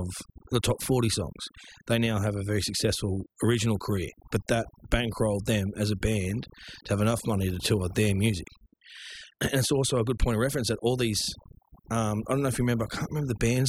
of the top 40 songs. They now have a very successful original career, but that bankrolled them as a band to have enough money to tour their music. And it's also a good point of reference that all these, um, I don't know if you remember, I can't remember the band's